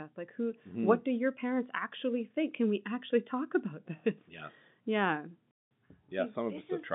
death like who mm-hmm. what do your parents actually think can we actually talk about this yes yeah yeah, See, some of us have tried.